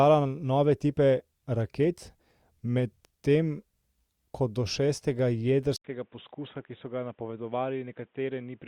nove tipe raket, medtem ko do šestega jedrskega poskusa, ki so ga napovedovali nekateri, ni